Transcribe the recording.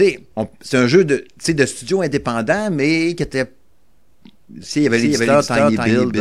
c'est un jeu de, de studio indépendant, mais qui était il y avait l'éditeur Tiny Build